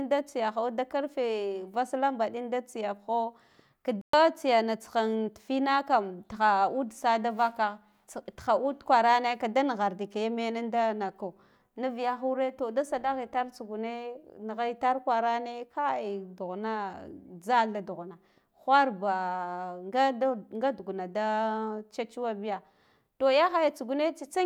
da tsigaho da karfe vaslambaɗin da tsiyaho kida tsiyanatsiha arfa fina kam tiha sa da vakagh tss tigha ud kwarane kida nahardi kiya mene nda naka nuu yahoore to da satah war tsugune ngha idar kwarane kai dughuna jha tha nga duguna wharbaa nga da duguna da tsetsuwa biya to yahaya tsugu ne tsitsa